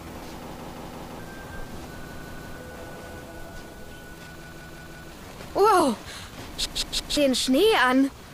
Wow, schau dir all den Schnee an.